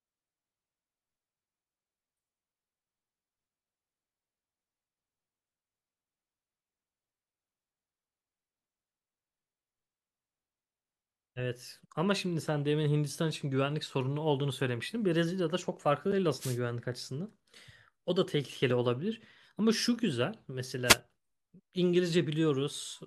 Evet ama şimdi sen demin Hindistan için güvenlik sorunu olduğunu söylemiştin. Brezilya'da çok farklı değil aslında güvenlik açısından. O da tehlikeli olabilir. Ama şu güzel mesela İngilizce biliyoruz